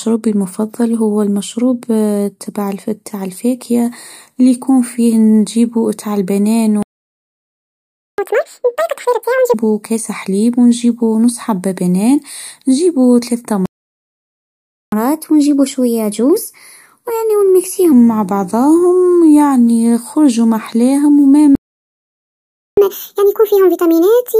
مشروبي المفظل: هو المشروب تبع تعالفاكهه إللي يكون فيه نجيبه بتاع البنان وتمر طريقة التحضير بتاعه نجيبو كاس حليب ونجيبو نص حبه بنان و نجيبو ثلاث تمرات ونجيبو شويه جوس يعني ونمكسيهم مع بعضهم يعني يخرجوا ما أحلاهم يعني يكون فيهم فيتامينات